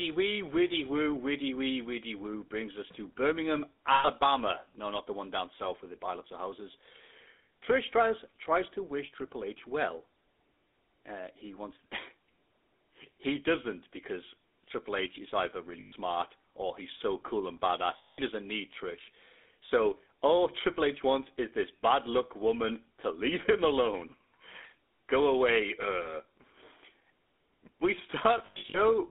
wee, widdy woo, widdy wee, widdy woo brings us to Birmingham, Alabama. No, not the one down south with the bilots of houses. Trish tries, tries to wish Triple H well. Uh, he wants. he doesn't because Triple H is either really smart or he's so cool and badass. doesn't need Trish. So all Triple H wants is this bad luck woman to leave him alone. Go away, uh we start the show